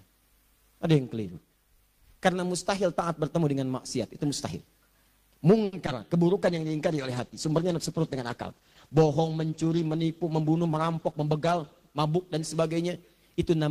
Ada yang keliru. Karena mustahil taat bertemu dengan maksiat, itu mustahil. Mungkar, keburukan yang diingkari oleh hati, sumbernya nafsu perut dengan akal. Bohong, mencuri, menipu, membunuh, merampok, membegal, mabuk dan sebagainya itu